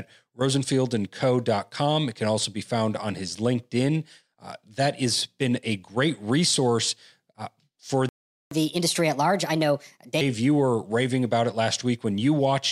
rosenfieldandco.com. It can also be found on his LinkedIn. Uh, that has been a great resource uh, for the industry at large. I know, Dave, you were raving about it last week when you watched